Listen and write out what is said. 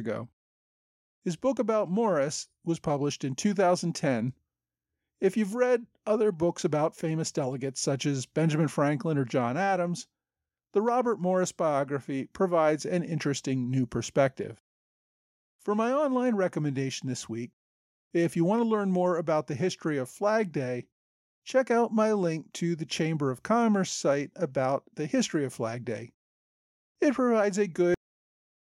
ago. His book about Morris was published in 2010. If you've read other books about famous delegates such as Benjamin Franklin or John Adams, the Robert Morris biography provides an interesting new perspective. For my online recommendation this week, if you want to learn more about the history of Flag Day, check out my link to the Chamber of Commerce site about the history of Flag Day. It provides a good